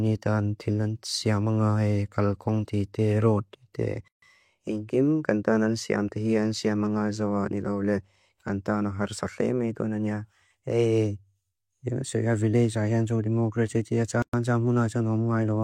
kéni tán tílan tsiáman áhé kál kóng tí té rótí té. Íngim kan tán án siam tihí án siáman áhá záwa niláulé. He kan tán áhár sáxé meitó náni áhé. He sáká vilé sáká tsú dimókrasi tihá tsaán tsaán múná tsaán áhú áiló